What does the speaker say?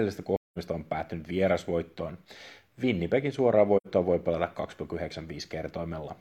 edellistä kohtaamista on päättynyt vierasvoittoon. Winnipegin suoraan voittoa voi pelata 2,95 kertoimella.